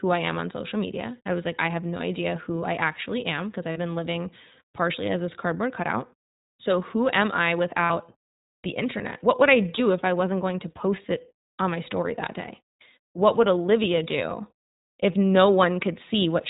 who I am on social media. I was like, I have no idea who I actually am because I've been living partially as this cardboard cutout. So, who am I without the internet? What would I do if I wasn't going to post it on my story that day? What would Olivia do if no one could see what